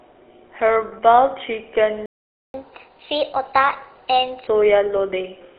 herbal chicken feet otah and Sayur Lodeh